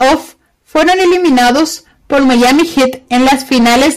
playoffs, fueron eliminados por Miami Heat en las Finales